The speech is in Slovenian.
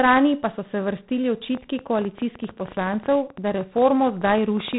strani pa so se vrstili očitki koalicijskih poslancev, da reformo zdaj ruši